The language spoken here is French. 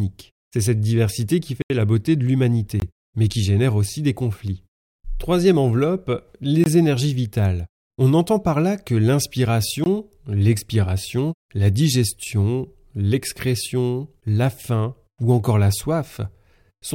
unique. C'est cette diversité qui fait la beauté de l'humanité, mais qui génère aussi des conflits. Troisième enveloppe, les énergies vitales. On entend par là que l'inspiration, l'expiration, la digestion, l'excrétion, la faim ou encore la soif sont